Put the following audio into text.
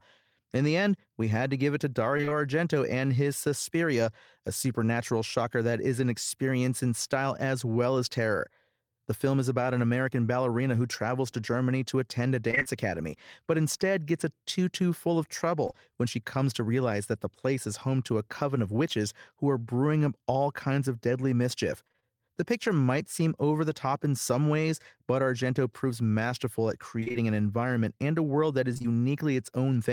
In the end, we had to give it to Dario Argento and his Suspiria, a supernatural shocker that is an experience in style as well as terror. The film is about an American ballerina who travels to Germany to attend a dance academy, but instead gets a tutu full of trouble when she comes to realize that the place is home to a coven of witches who are brewing up all kinds of deadly mischief. The picture might seem over the top in some ways, but Argento proves masterful at creating an environment and a world that is uniquely its own